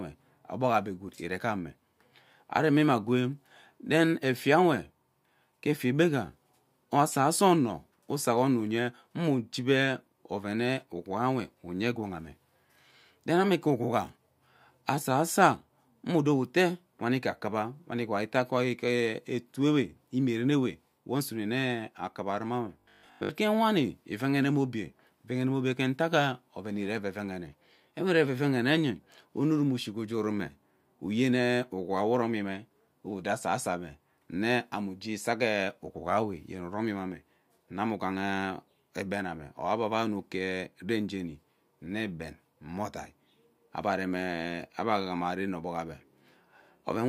ogbog ebe gwood ire ghame aremime agwee then efin ure ke efigwega asaso ono usake ono unye mme jeep oven ugwuaye nye gwanme then gee ugwaga asaso mme udo ita wan ike akawa otu ke imieren ewe wo nsume nnyene akwa ruiwe ke wani ivenena obie ivene obie ke uatak oren irereven ewe irevene nye onurum ishiga gee ugerume uyem ugwuga we uromime ughiga uge udo asaso mme ane ame uge isak ugwuwe yene uromime iwe ama ughaha egben ama or ebe avai onuk ke dem jeni me egben me odai eberam ee ebe ghama ren ogbg ebe oven